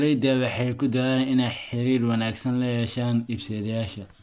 Beeraleydu waxay ku dadaalaan inay xiriir wanaagsan la yeeshaan iibsadayaasha.